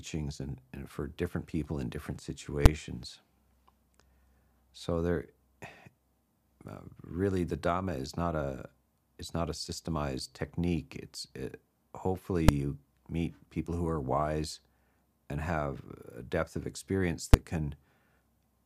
teachings and, and for different people in different situations? So there, uh, really, the Dhamma is not a it's not a systemized technique. It's it, hopefully you meet people who are wise and have a depth of experience that can